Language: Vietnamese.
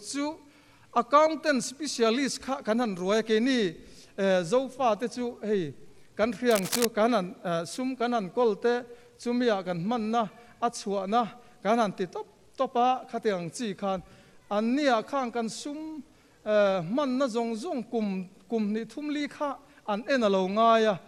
chu accountant specialist kha kan han roi ke ni eh, zo fa te chu hei kan riang chu kan an eh, sum kan an kol te chumia kan man na a chua na kan an ti top topa tiếng chi khan an nia khang kan sum eh, mặn na zong zong cùm cùm ni thum li kha an en alo ngay, ya